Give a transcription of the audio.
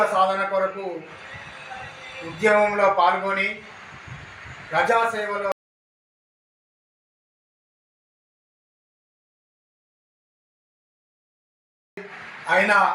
సాధన కొరకు ఉద్యమంలో పాల్గొని ప్రజాసేవలో ఆయన